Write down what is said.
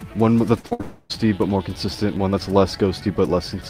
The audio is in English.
One that's more ghosty but more consistent, one that's less ghosty but less